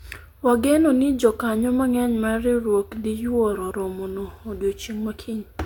wageno ni jokanyo mang'eny mar riwruok dhi yuoro romono odiochieng' ma kliny